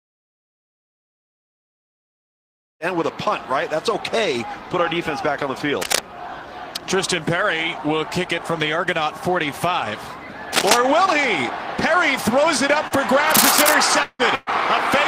And with a punt, right? That's okay. Put our defense back on the field. Tristan Perry will kick it from the Argonaut 45. Or will he? Perry throws it up for grabs. It's intercepted. A fake